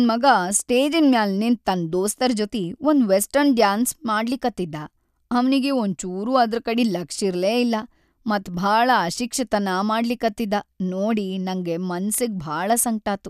ಮಗಾ ಸ್ಟೇಜಿನ್‌ ಮ್ಯಾಲ್‌ ನಿಂತ್‌ ತನ್‌ ದೋಸ್ತರ್‌ ಜೊತಿ ಒಂದ್‌ ವೆಸ್ಟರ್ನ್‌ ಡ್ಯಾನ್ಸ್‌ ಮಾಡ್ಲಿಕತ್ತಿದ್ದಾ ಅವ್ನಿಗಿ ಒಂಚೂರೂ ಅದ್ರಕಡಿ ಲಕ್ಷಿರ್ಲೇ ಇಲ್ಲಾ ಮತ್‌ ಭಾಳ ಅಶಿಕ್ಷತನಾ ಮಾಡ್ಲಿಕತ್ತಿದ್ದಾ ನೋಡಿ ನಂಗ್ ಮನಸ್ಸಿಗಿ ಭಾಳ ಸಂಕ್ಟಾತು.